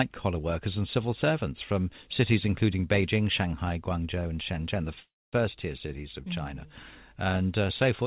collar workers and civil servants from cities including Beijing, Shanghai, Guangzhou, and Shenzhen, the first tier cities of mm-hmm. China. And uh, so for